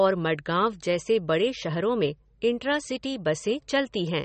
और मडगाँव जैसे बड़े शहरों में इंट्रा सिटी बसें चलती हैं।